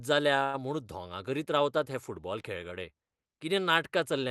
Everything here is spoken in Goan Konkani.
जाल्या म्हूण धोंगां करीत रावतात हे फुटबॉल खेळगडे, कितें नाटकां चल्ल्यांत